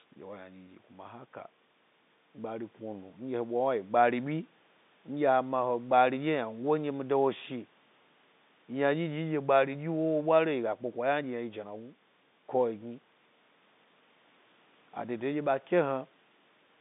gnunu nɗye he bwa wna yi gbari bu, nɗye a ma he gbari ɗye ynadyi ynago mi da wo shi, ynadyidyi ndye gbari dyi yna ɓwari’o yi ga pkeko wa ynadyi yna yi jenagnu ko egni adede nɗye ɓa kee hna,